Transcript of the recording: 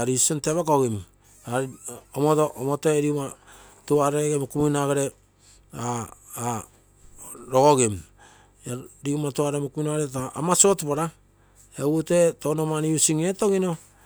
decision toi apakogim. omoto ee rigomma tuare ese mukumina gere nogogim. la rigomma tuare ege mokuminagere taa ama shortpie egu tee tono mani using etogino